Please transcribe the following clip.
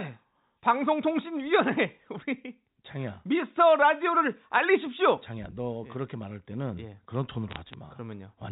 방송통신위원회 우리 장이야. 미스터 라디오를 알리십시오. 장이야, 너 그렇게 말할 때는 예. 그런 톤으로 하지 마. 그러면요.